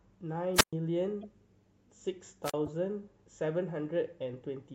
nine million six thousand seven hundred and twenty